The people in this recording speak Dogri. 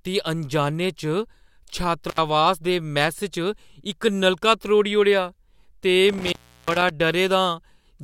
अनजाने च छात्रावास दे मैस्स च इक नलका त्रोड़ी ओड़ेआ ते डरे दा आं